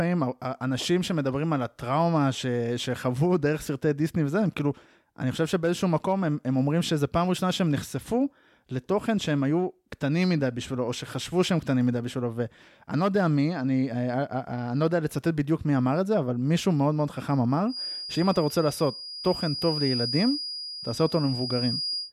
פעמים אנשים שמדברים על הטראומה ש, שחוו דרך סרטי דיסני וזה, הם כאילו, אני חושב שבאיזשהו מקום הם, הם אומרים שזה פעם ראשונה שהם נחשפו לתוכן שהם היו קטנים מדי בשבילו, או שחשבו שהם קטנים מדי בשבילו, ואני לא יודע מי, אה, אה, אה, אני, לא יודע לצטט בדיוק מי אמר את זה, אבל מישהו מאוד מאוד חכם אמר, שאם אתה רוצה לעשות תוכן טוב לילדים, תעשה אותו למבוגרים.